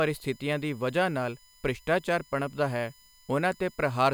ਪਰਿਸਥਿਤੀਆਂ ਦੀ ਵਜ੍ਹਾ ਨਾਲ ਭ੍ਰਿਸ਼ਟਾਚਾਰ ਪਣਪਦਾ ਹੈ, ਉਨ੍ਹਾਂ ਤੇ ਪ੍ਰਹਾਰ